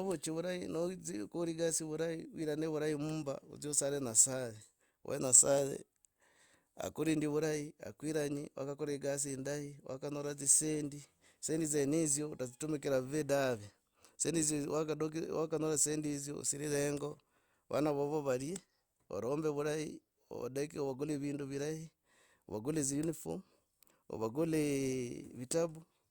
novuchi vurahi nodzi kora egasi vurahi ne vwirano vurahi mumba odzie osare nyasaye we nyasaye akurindi vurahi akwiranyi wakakora egasi indahi, wakonyora dzisendi, dzisendi dziesnetsa okadzi tumikila vuu dave. Ozisendi wakatumikila, wakanyra dzisendi hizo osire dza hengo vana vovo valie. Varombe vurahi, ovade ovagule vindu virahi,, ovagule dzi uniform ovagule vitabu